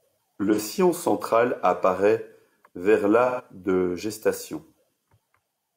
Le sillon central apparaît vers la de gestation.